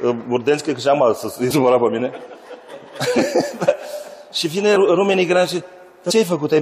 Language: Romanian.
Urdențchi, că și-am să se supăra pe mine. Și vine rumenii grani și... Dar ce ai făcut? Ai